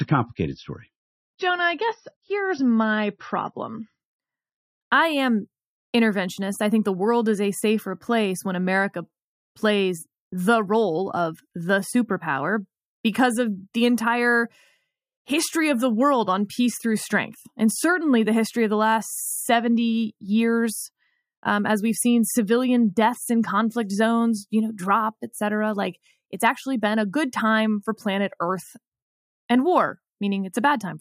a complicated story. Jonah, I guess here's my problem. I am interventionist. I think the world is a safer place when America plays the role of the superpower because of the entire history of the world on peace through strength. And certainly the history of the last 70 years um, as we've seen civilian deaths in conflict zones, you know, drop, etc. Like it's actually been a good time for planet Earth and war, meaning it's a bad time